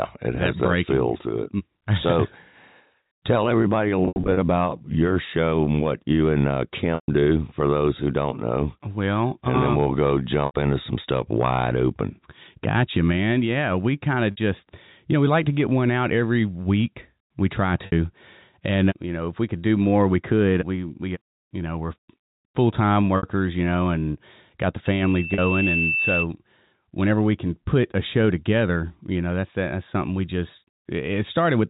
it has that, that feel to it. Mm. So. Tell everybody a little bit about your show and what you and uh, Kim do for those who don't know. Well, and um, then we'll go jump into some stuff wide open. Gotcha, man. Yeah, we kind of just, you know, we like to get one out every week. We try to, and you know, if we could do more, we could. We we you know we're full time workers, you know, and got the families going, and so whenever we can put a show together, you know, that's that's something we just it started with